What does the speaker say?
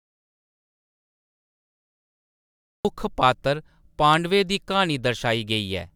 प्रमुख पात्तर, पांडवें दी क्हानी दर्शाई गेई ऐ।